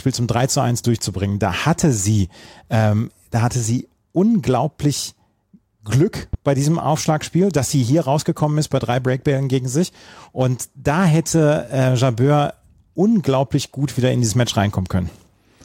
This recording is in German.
zum 3 zu 1 durchzubringen, da hatte sie, ähm, da hatte sie unglaublich Glück bei diesem Aufschlagspiel, dass sie hier rausgekommen ist bei drei Breakbällen gegen sich. Und da hätte äh, Jabeur unglaublich gut wieder in dieses Match reinkommen können.